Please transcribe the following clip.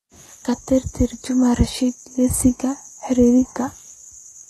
ka tirtir juma rashid liiska xiriirka